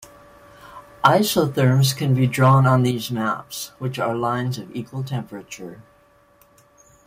Isotherms can be drawn on these maps, which are lines of equal temperature.